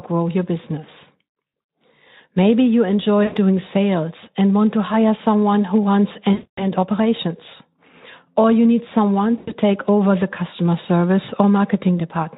grow your business. Maybe you enjoy doing sales and want to hire someone who runs end end operations. Or you need someone take over the customer service or marketing department